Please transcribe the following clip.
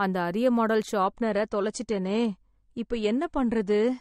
அந்த அரிய மாடல் ஷார்ப்பெனரத் தொலைச்சிட்டேனே! இப்போ என்ன பண்ணுறது!